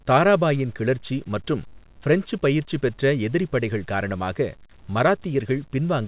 தாராபாயின் கிளர்ச்சி மற்றும் ஃபரெஞ்ச் பயிற்சி பெற்ற எதிரி படைகள் காரணமாக, மராத்தியர்கள் பின்வாங்க